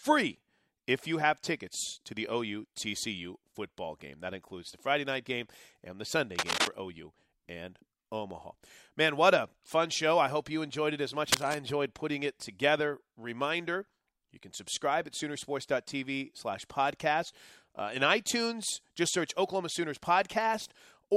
free if you have tickets to the OU TCU football game. That includes the Friday night game and the Sunday game for OU and Omaha. Man, what a fun show. I hope you enjoyed it as much as I enjoyed putting it together. Reminder, you can subscribe at Soonersports.tv slash podcast. Uh, in iTunes, just search Oklahoma Sooners Podcast